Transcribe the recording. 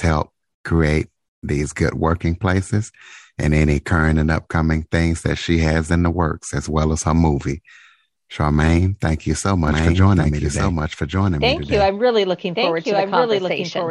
helped create these good working places and any current and upcoming things that she has in the works, as well as her movie. Charmaine, thank you so much for joining me today. Thank you. I'm really looking forward to the conversation.